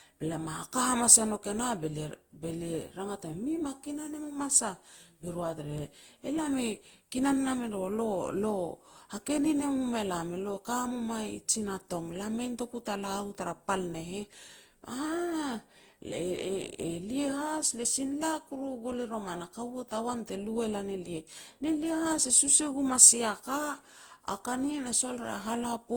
be lia me haka hamas e nouk e nah, be lia rangat a nouk, "Mi me kinan e mum a sah?", be ru e hat ar e heh, "Elam e kinan nam elo, lo e hakenin e mum elam, elo e ka mum ai tsina tong. Lam mei notoku ta la u tara pal ne heh", "Aah, elia has le sin la kuru gul i roman, a kaua tagoan te lu e lan elia, ne lia has e sus e gum a sia ka, a ka nien e sol ria hala